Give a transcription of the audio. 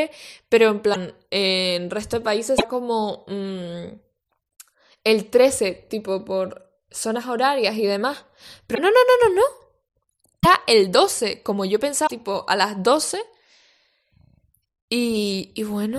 pero en plan, en resto de países como mm, el 13, tipo por zonas horarias y demás. Pero no, no, no, no, no. Era el 12, como yo pensaba, tipo, a las 12 y, bueno,